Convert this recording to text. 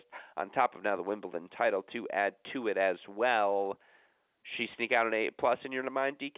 on top of now the Wimbledon title to add to it as well. She sneak out an 8 plus in your mind,